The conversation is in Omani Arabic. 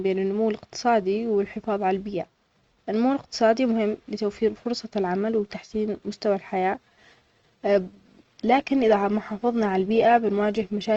بين النمو الاقتصادي والحفاظ على البيئة. النمو الاقتصادي مهم علشان يرفع مستوى الحياة ويوفر فرص العمل، لكن بدون الحفاظ على البيئة، ما راح